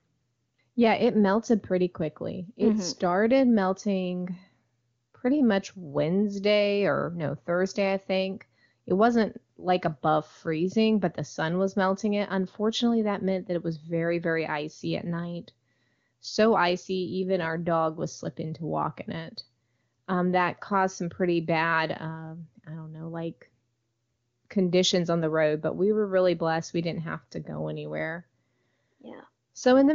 Yeah, it melted pretty quickly. It mm-hmm. started melting pretty much Wednesday or no, Thursday, I think. It wasn't like above freezing, but the sun was melting it. Unfortunately, that meant that it was very, very icy at night. So icy, even our dog was slipping to walk in it um, that caused some pretty bad, uh, I don't know, like conditions on the road, but we were really blessed. We didn't have to go anywhere. Yeah. So, in the